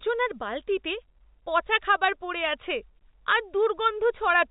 আবর্জনার বালতিতে পচা খাবার পড়ে আছে আর দুর্গন্ধ ছড়াচ্ছে।